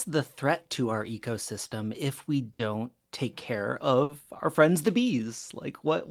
the threat to our ecosystem if we don't take care of our friends the bees? Like, what